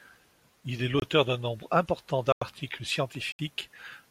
Il est l'auteur d'un nombre important d'articles scientifiques,